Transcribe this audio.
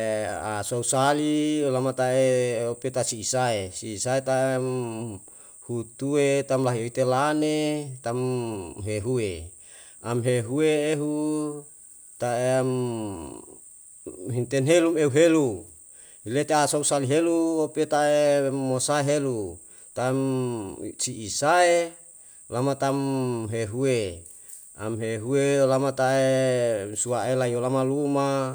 asou sali olama ta'e opetasi isae, si isae tam hutuwe tam lahotiye lane, tam hehuwe. Amhehuwe ehu, taeam humtenhelu euhelu lete asou salihelu ope ta'e mosae helu, tam si isae lama hehuwe, tam hehuwe yo lamatae nusuwaela yolama luma,